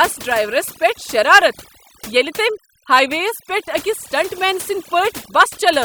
بس drivers پٮ۪ٹھ شرارتھ ییٚلہ تٔمۍ ہاے ویٚیس پٮ۪ٹھ أکس سٹنٛٹ مین سٕنٛدۍ پٲٹھۍ بس چلٲو۔